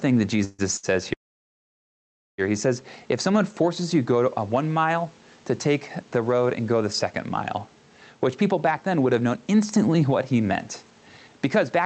thing that Jesus says here. He says, if someone forces you to go to a one mile, to take the road and go the second mile, which people back then would have known instantly what he meant. Because back